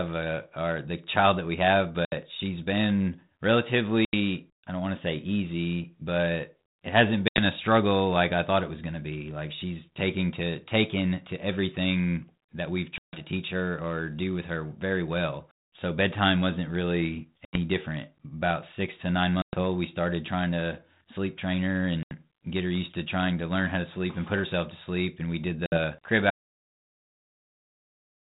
a, uh, our the child that we have, but she's been relatively I don't want to say easy, but it hasn't been a struggle like I thought it was going to be. Like she's taking to taken to everything that we've tried to teach her or do with her very well. So bedtime wasn't really any different. About 6 to 9 months old, we started trying to sleep train her and get her used to trying to learn how to sleep and put herself to sleep and we did the crib let